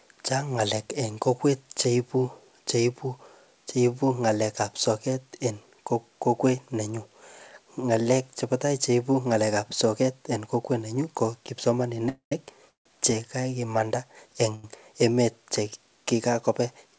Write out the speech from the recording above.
Chang' ng'alek en kokwet cheibu-cheibu-cheibu ng'alek ap soket en kokwet nenyu. Ng'alek chebo tai cheibu ng'alek ap soket en kokwet nenyu ko kipsomaninik che kakimanda eng emet che kikakobe